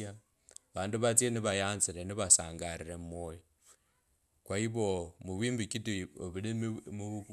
vandu vatsiye nivayanzile nivasangarire mwoyo kwa hivyo muvwimbikiti vulimii